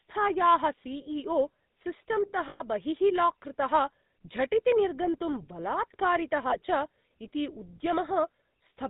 संस्थायाः C E O सिस्टम्तः बहिः लाक् कृतः, झटिति निर्गन्तुं बलात्कारितः च इति उद्यमः